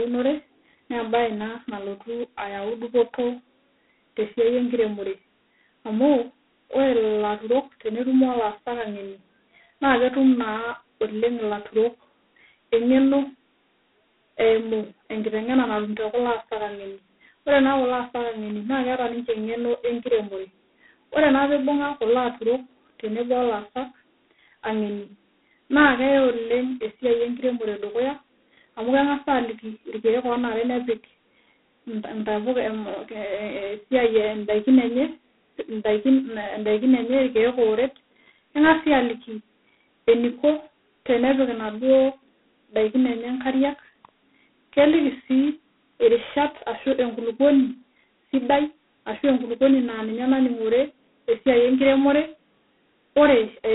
eunore nembae naa nalotu ayau dupoto tesiai enkiremore amu ore lelo aturok tenetumo olaasak ang'eni naa ketum naa oleng ilaturok eng'eno eimu enkiteng'ena natum te kulo aasak ang'eni ore naa kulo aasak ang'eni naa keeta ninche eng'eno enkiremore ore naa pibung'a kulo aturok tenebo olaasak ang'eni naa keya oleng esiai enkiremore dukuya amu keng'as aliki irkeek onare nepik inta intapuka eeh esiai endaikin enye indaikin enye irkeek ooret keng'asi aliki eniko tenepik inaduo daikin enye inkariak keliki sii irishat ashu enkulupuoni sidai ashu enkulupuoni naa ninye naning'ore esiai enkiremore ore